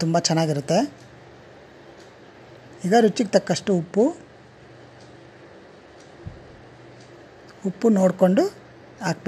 ತುಂಬ ಚೆನ್ನಾಗಿರುತ್ತೆ ಈಗ ರುಚಿಗೆ ತಕ್ಕಷ್ಟು ಉಪ್ಪು ಉಪ್ಪು ನೋಡಿಕೊಂಡು ಹಾಕಬೇಕು